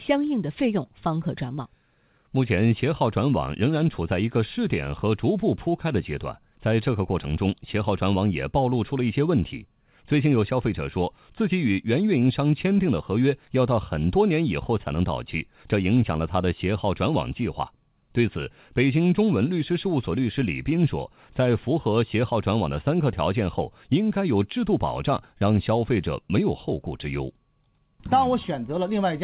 相应的费用方可转网。目前，携号转网仍然处在一个试点和逐步铺开的阶段。在这个过程中，携号转网也暴露出了一些问题。最近有消费者说自己与原运营商签订的合约要到很多年以后才能到期，这影响了他的携号转网计划。对此，北京中文律师事务所律师李斌说，在符合携号转网的三个条件后，应该有制度保障，让消费者没有后顾之忧。当我选择了另外一